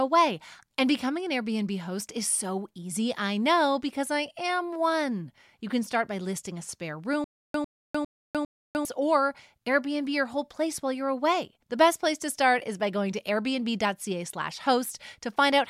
away. And becoming an Airbnb host is so easy, I know, because I am one. You can start by listing a spare room, or Airbnb your whole place while you're away. The best place to start is by going to airbnb.ca slash host to find out